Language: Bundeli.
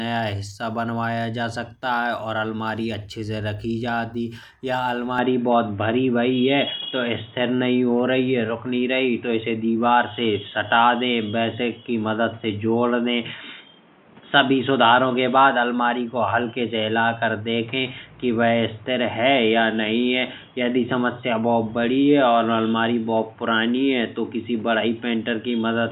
नया हिस्सा बनवाया जा सकता है। और अलमारी अच्छी से रखी जाती है या अलमारी बहुत भारी भाई है। स्थिर नहीं हो रही तो इसे दीवार की से सटा दें ब्रैकेट की मदद से जोड़ दें। सभी सुधारों के बाद अलमारी को हलके से हिला कर देखें कि वह स्थिर है। या नहीं है यदि समस्या बहुत बड़ी है और अलमारी बहुत पुरानी है। तो किसी बढ़ई पेंटर की मदद